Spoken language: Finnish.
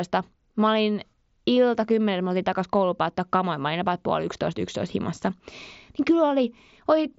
Mä olin ilta 10, mä olin takas koulupäättää kamoin. Mä olin about puoli 11, 11 himassa. Niin kyllä oli, oli